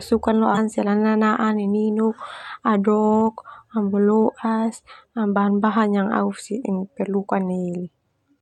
masukan lo ransel ah nanaak nininuk, adok, boloas, bahan bahan yang au perlukan nai eli.